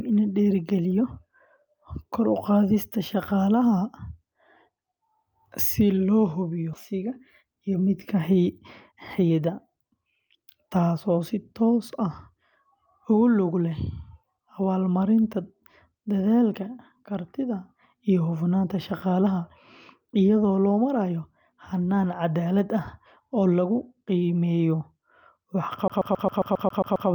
in la dhiirrigeliyo kor u qaadista shaqaalaha si loo hubiyo shaqsiga iyo midka hay’adda, taasoo si toos ah ugu lug leh abaalmarinta dadaalka, kartida, iyo hufnaanta shaqaalaha, iyadoo loo marayo hannaan caddaalad ah oo lagu qiimeeyo